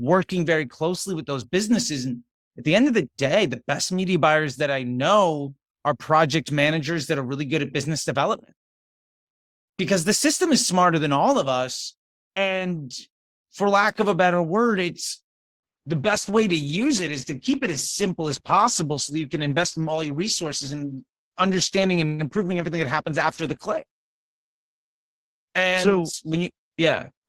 working very closely with those businesses. And at the end of the day, the best media buyers that I know are project managers that are really good at business development because the system is smarter than all of us. And for lack of a better word, it's the best way to use it is to keep it as simple as possible so that you can invest in all your resources in understanding and improving everything that happens after the click. And so, when you, yeah.